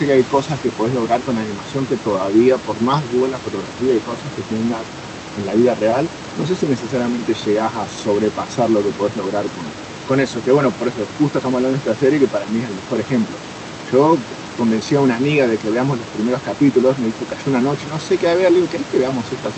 que hay cosas que podés lograr con animación que todavía, por más buena fotografía y cosas que tengas en la vida real, no sé si necesariamente llegás a sobrepasar lo que podés lograr con, con eso. Que bueno, por eso justo estamos hablando de esta serie que para mí es el mejor ejemplo. Yo convencí a una amiga de que veamos los primeros capítulos, me dijo, cayó una noche, no sé qué ver, le digo, ¿querés que veamos esta serie?